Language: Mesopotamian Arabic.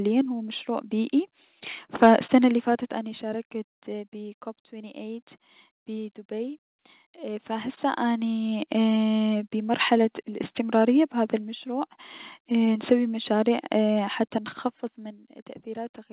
هو مشلروع بيئي ف السنة الي فاتت اني شاركت ب كوب ثمانية و عشرين بدبي فهسة اني بمرحلة الأستمرارية بهذا المشروع و دنسوي مشاريع حتى نخفض مستويات تغيير